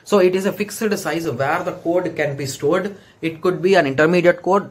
so it is a fixed size where the code can be stored it could be an intermediate code